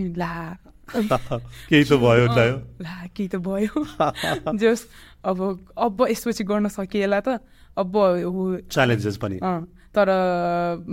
अनि ला केही त भयो ला केही त भयो जस अब अब यसपछि गर्न सकिएला त अब च्यालेन्जेस पनि तर